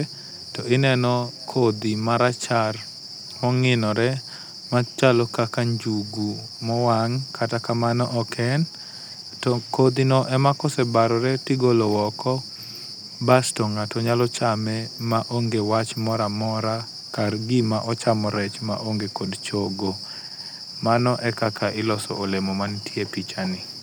to gineno kodhi marachar mong'inore machalo kaka njugu mwang' kata kamano ok en to kodhino ema kosebarore to igolo oko basto ng'ato nyalo chame maonge wach moro amora kagima ochamo rech maonge kod chogo. Mano e kaka iloso olemo manie picha[cs ni.